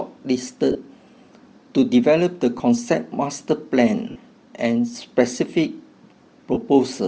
shortlisted to develop the concept master plan and specific proposals